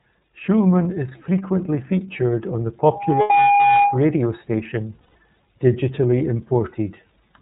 Shulman is frequently featured on the popular internet radio station, Digitally Imported.